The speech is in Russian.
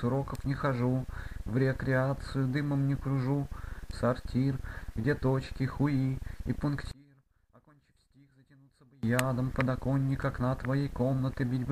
уроков не хожу, в рекреацию дымом не кружу, сортир, где точки, хуи и пунктир, окончив а стих, затянуться бы ядом, подоконник окна твоей комнаты, бить бы